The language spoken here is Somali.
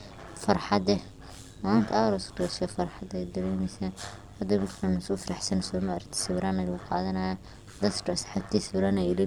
farxad eeh malinta aad arosato aa farxadas daremeysa hada dadkan say u faraxsanyihiin so maraktit? sawiraan ayey qadhanayan daadka asaxabtisa sawiran ayey